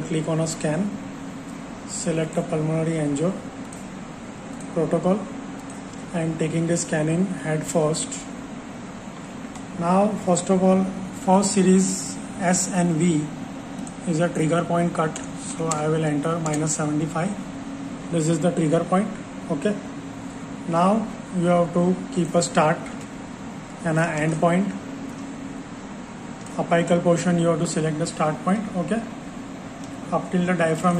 click on a scan select a pulmonary angio protocol I am taking the scanning head first now first of all first series S and V is a trigger point cut so I will enter minus 75 this is the trigger point okay now you have to keep a start and an end point apical portion you have to select the start point okay up till the diaphragm